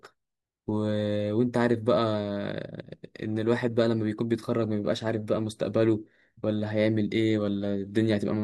و... وانت عارف بقى ان الواحد بقى لما بيكون بيتخرج ما بيبقاش عارف بقى مستقبله ولا هيعمل ايه ولا الدنيا هتبقى